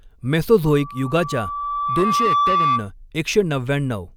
Mesozoic युगाच्या दोनशे एक्कावन्न एकशे नव्याण्णऊ.